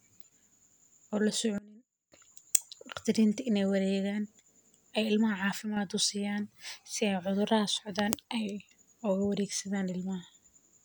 oo la soconin waqtigiintu inay wareegaan ay ilma caafimaad u siiyaan si ay cudur raas u daan ay uga wareegsadaan ilmaha